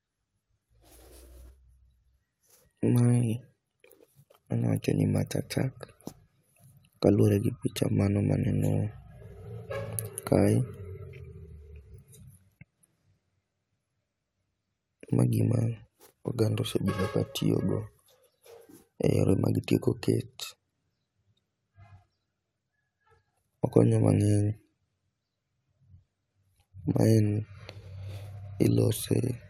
Mae anya wacho ni ma cha chak kaluore gi picha mano maneo kae, to ma gima oganda osebedo katiyo go e yore mag tieko kech. Okonyo mangeny, ma en ilose